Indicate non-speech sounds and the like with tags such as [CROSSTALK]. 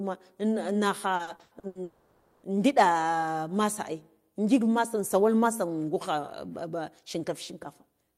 kuma nagha [HESITATION] ndiɗi mass ai ngik masa in gawal masa in ghur kha shinkafa shinkafa